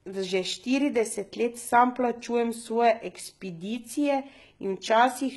Že štirideset let sam plačujem svoje ekspedicije in včasih